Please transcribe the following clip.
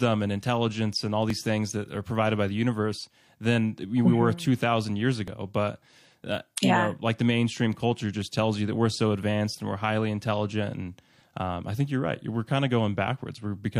and intelligence and all these things that are provided by the universe than we, we were mm-hmm. 2000 years ago, but uh, yeah. you know, like the mainstream culture just tells you that we're so advanced and we're highly intelligent and um, I think you're right. We're kind of going backwards. We're becoming